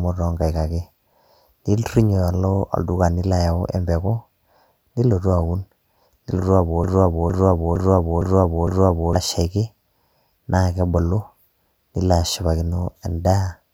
too nkaik ake. Nirinyo alo olduka nila ayau empeku nilotu aun , nilotu abukoki metashaiki naa kebulu nilo ashipakino endaa